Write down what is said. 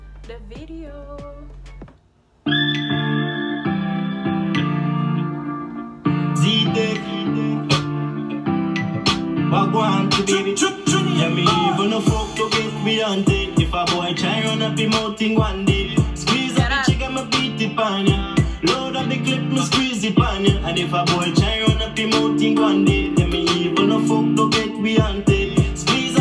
the video Zidek Bagwan baby Yeah, me even a fuck to get me on it. If a boy try run up him out in one day, squeeze up the chick, I'ma beat it on ya. Load up the clip, me squeeze it on ya. And if a boy try run up him out in one day, yeah, me even a fuck to get me on it. Squeeze